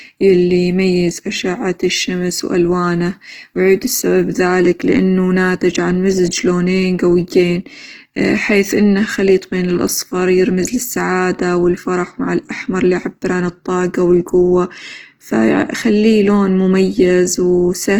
ياللي يميز أشعة الشمس، وألوانه ويعيد سبب ذلك؛ لإنه ناتج عن مزج لونين قويين؛ حيث إنه خليط بين الأصفر يرمز للسعادة، والفرح، مع الأحمر اللي يعبر عن الطاقة، والقوة، -ف يعن- يخليه لون مميز، وسلس،